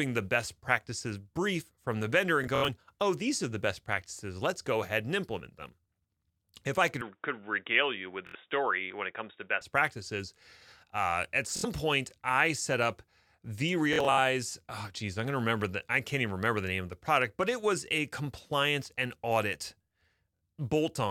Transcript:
the best practices brief from the vendor and going, oh, these are the best practices. Let's go ahead and implement them. If I could, could regale you with story when it comes to best practices, uh, at some point I set up the realize oh geez i'm going to remember that i can't even remember the name of the product but it was a compliance and audit bolt